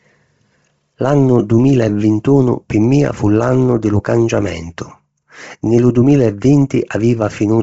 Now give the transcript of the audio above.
L'annu dumila e vintunu pi mia fu l'annu di lu canciamentu. Nni lu dumila e vinti avìa finutu